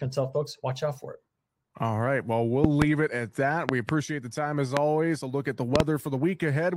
going to tell folks, watch out for it. All right. Well, we'll leave it at that. We appreciate the time as always. A look at the weather for the week ahead